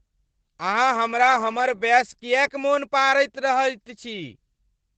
अहाँ हमरा हमर बयस किएक मोन पाड़ैत रहैत छी?